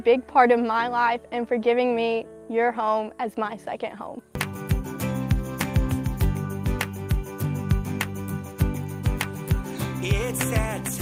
big part of my life and for giving me your home as my second home. It's sad.